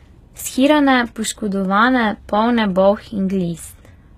Shirane, poškodovane, polne bolh in glist.